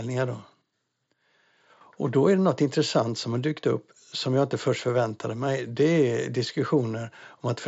då. Och då är det något intressant som har dykt upp som jag inte först förväntade mig. Det är diskussioner om att